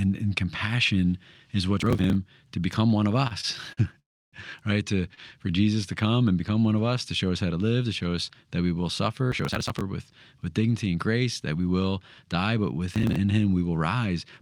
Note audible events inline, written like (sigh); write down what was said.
and, and compassion is what drove Him to become one of us, (laughs) right? To for Jesus to come and become one of us, to show us how to live, to show us that we will suffer, show us how to suffer with with dignity and grace, that we will die, but with Him and in Him we will rise.